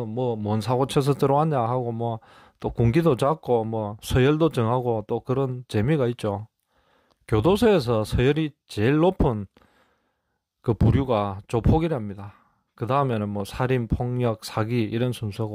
뭔 사고 쳐서 들어왔냐 하고 뭐 또 공기도 작고 뭐 서열도 정하고 또 그런 재미가 있죠. 교도소에서 서열이 제일 높은 그 부류가 조폭이랍니다. 그 다음에는 뭐 살인, 폭력, 사기 이런 순서고